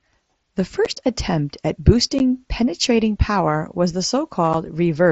The first attempt at boosting penetrating power was the so-called 'reversed